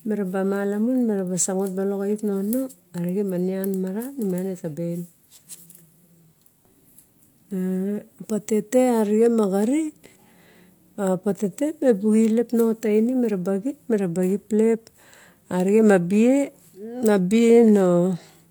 Mi arab malmun, me neba sangot bilok aitnono, arixen ma niut maxat ne miang ne tabu en petete arixen ma xari, a petete me bu elep nao xa tainim, minabaxip, minabaxip lep arixen ma bie ma bin or